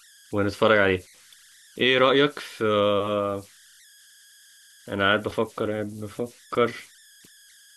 ونتفرج عليه ايه رأيك في آه، انا قاعد بفكر قاعد بفكر